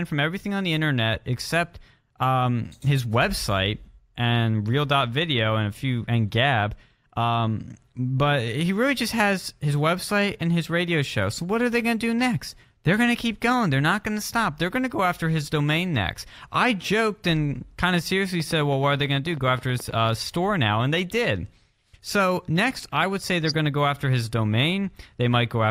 from everything on the internet except um, his website – and Real Dot Video and a few and Gab. Um, but he really just has his website and his radio show. So what are they going to do next? They're going to keep going. They're not going to stop. They're going to go after his domain next. I joked and kind of seriously said, well, what are they going to do? Go after his uh, store now? And they did. So next, I would say they're going to go after his domain. They might go